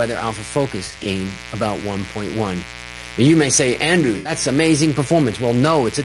weather alpha focus gained about 1.1. You may say, Andrew, that's amazing performance. Well, no, it's a